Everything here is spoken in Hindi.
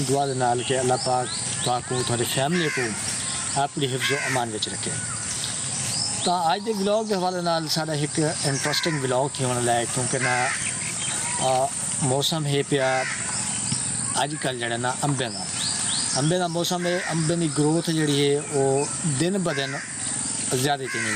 ईद दुआ नाल के अल्लाह पाक पाको थोड़े फैमिली को अपनी हिफ्ज अमान बच रखे तो अज के ब्लॉग के हवाले नाल साढ़ा एक इंट्रस्टिंग ब्लॉग थी होने लायक क्योंकि ना मौसम है प्यार अजकल जड़ा ना अंबे का अंबे का मौसम है अंबे की ग्रोथ जी है वो दिन ब दिन ज़्यादा थींदी